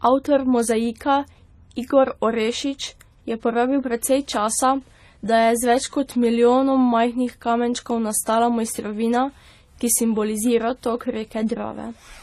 Avtor mozaika Igor Orešič je porabil precej časa, da je z več kot milijonom majhnih kamenčkov nastala mojstrovina, ki simbolizira tok reke Drave.